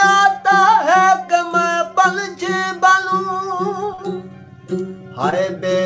हाय